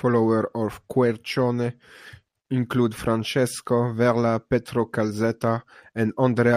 followers of Squarcione include Francesco Verla, Pietro Calzetta, and Andrea